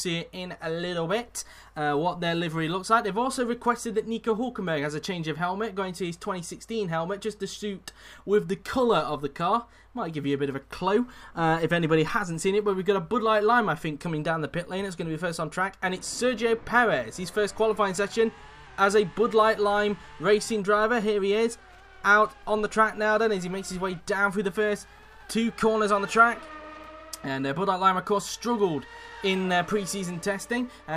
see it in a little bit uh, what their livery looks like. They've also requested that Nico Hulkenberg has a change of helmet, going to his 2016 helmet, just to suit with the colour of the car. Might give you a bit of a clue uh, if anybody hasn't seen it, but we've got a Bud Light Lime, I think, coming down the pit lane. It's going to be first on track, and it's Sergio Perez, his first qualifying session as a Bud Light Lime racing driver. Here he is out on the track now then as he makes his way down through the first two corners on the track. And uh, Bud Light Lime, of course, struggled in pre preseason testing. And